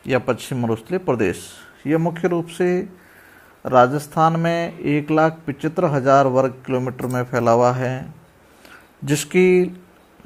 या पश्चिम मरुस्थली प्रदेश ये मुख्य रूप से राजस्थान में एक लाख पिचहत्तर हज़ार वर्ग किलोमीटर में फैला हुआ है जिसकी